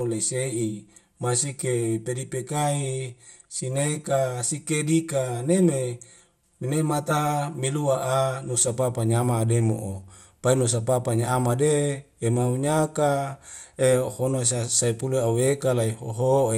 lese'i masike pedi peka i sineka sikedika nene mene mata melu'a nasu papa nya'ama edemo'o painusa papa nya'ama de hemahunya ka eo hono sae sae polo a weka lae hoho'e